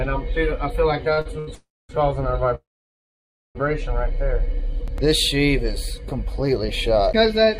And I'm feel, I feel like that's what's causing our vibration right there. This sheave is completely shot. Because that